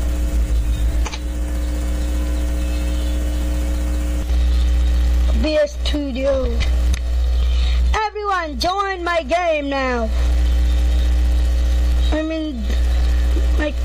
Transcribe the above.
BS Studio. Everyone join my game now. i mean, my